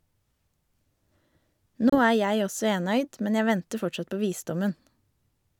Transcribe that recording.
er jeg også enøyd, men jeg venter fortsatt på visdommen.